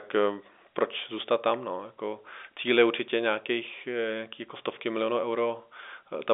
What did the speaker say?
eh, proč zůstat tam. No? Jako cíl je určitě nějakých, eh, nějaký jako stovky milionů euro, eh, ta